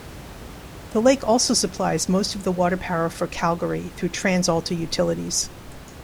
The lake also supplies most of the water power for Calgary through TransAlta Utilities.